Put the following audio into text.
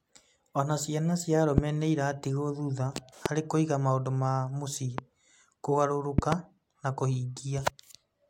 O na ciana cia arũme nĩ iratigwo thutha harĩ kũiga maũndũ ma mũciĩ, kũgarũrũka, na kũhingia.